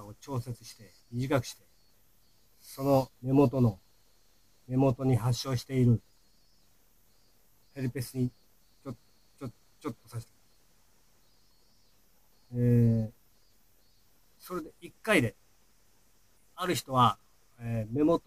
を調節して、短くして、その根元の、根元に発症しているヘルペスにちょ、ちょ、ちょっと刺して、えー、それで1回で、ある人は、えー、目元